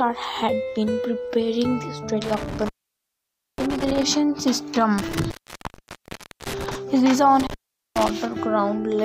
Star had been preparing the Australia immigration system his visa on order ground,